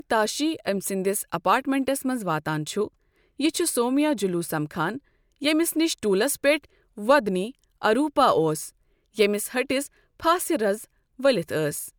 تاشی أمۍ سٕنٛدِس اَپارٹمیٚنٛٹس منٛز واتان چُھ، یہِ چُھ سومیاجُلو سمكھان ییٚمِس نِش ٹولس پیٚٹھ وۄدنی اَروٗپا اوس ییٚمِس ہہٹِس پھاسِہ رَز ولتھ ٲس ۔